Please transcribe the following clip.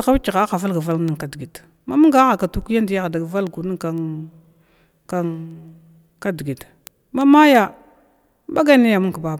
tuwakyahy aba kyandi ahada valgu nn kn kn kdgit mamuga agutnn kyadi ada valgnn kdgit, mamaya inbagai nai amun gk kbabah